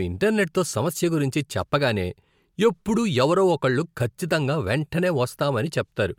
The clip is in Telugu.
ఇంటర్నెట్తో సమస్య గురించి చెప్పగానే ఎప్పుడూ ఎవరో ఒకళ్ళు ఖచ్చితంగా వెంటనే వస్తామని చెప్తారు,